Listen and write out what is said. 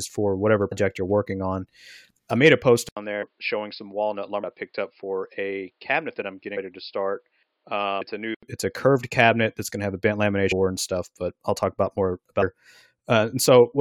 for whatever project you're working on. I made a post on there showing some walnut lumber I picked up for a cabinet that I'm getting ready to start. Um, it's a new, it's a curved cabinet that's going to have a bent lamination door and stuff, but I'll talk about more about later. Uh, and so, what